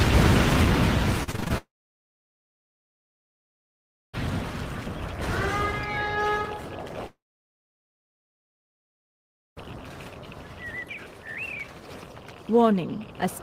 Warning, a